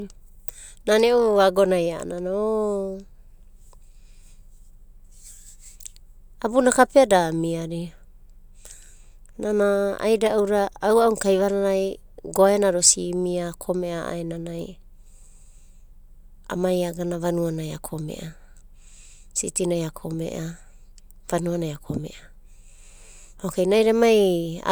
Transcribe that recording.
nana e'u agonai a'anana o abuna kapea da amiadia. Nana aida'uda aua'una kaivananai goaena da osi imia akome'a a'aenanai. Amai agana vanuanai akome'a, sitinai a kome'a, vanuanai a kome'a. Okei naida emai